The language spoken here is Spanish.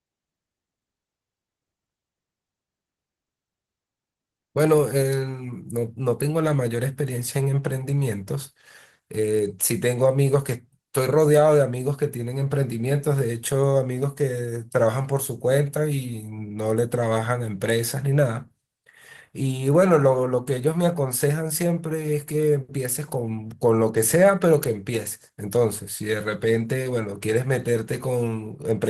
Bueno, en- no, no tengo la mayor experiencia en emprendimientos. Eh, sí tengo amigos que, estoy rodeado de amigos que tienen emprendimientos, de hecho amigos que trabajan por su cuenta y no le trabajan a empresas ni nada. Y bueno, lo, lo que ellos me aconsejan siempre es que empieces con, con lo que sea, pero que empieces. Entonces, si de repente, bueno, quieres meterte con,